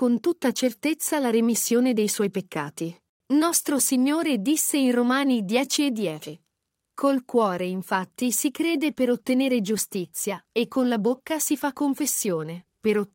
con tutta certezza la remissione dei suoi peccati. Nostro Signore disse in Romani 10 e 10. Col cuore infatti si crede per ottenere giustizia e con la bocca si fa confessione per